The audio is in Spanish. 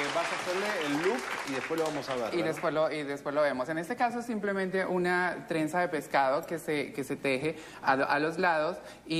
vas a hacerle el look y después lo vamos a ver. Y después lo, y después lo vemos. En este caso es simplemente una trenza de pescado que se, que se teje a, a los lados. Y